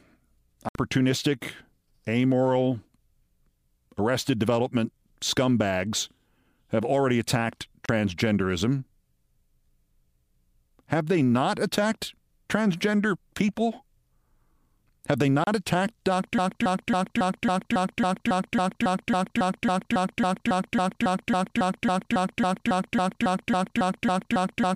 opportunistic, amoral, arrested development scumbags have already attacked transgenderism, have they not attacked transgender people? Have they not attacked doctors?